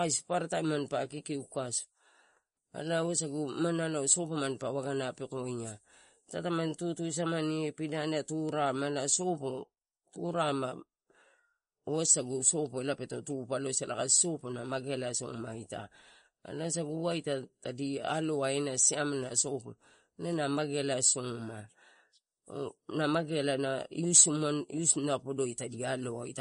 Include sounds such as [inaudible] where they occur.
paparataim manpa kikiu kakasu elae wasagu nimani sopo nalo manpa kikiu kakasu elae wasagu nimani sopo nalo manpa waga pekoia. Ita taman tutusamani io pidamai tura rema elae sopo turarema wasagu peto tupaloisala kasi sopo na mageala soma ita. Alo lai wasagu waita, sopo tadi aloa ena siamela na sopo elae na mageala soma [hesitation] na mageala na iusi na podoi tadi aloa.